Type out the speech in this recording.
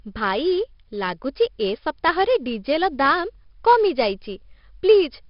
ଭାଇ, ଲାଗୁଚି, ଏ ସପ୍ତାହରେ ଡିଜେଲ ଦାମ୍ କମିଯାଇଚି । ପ୍ଲିଜ୍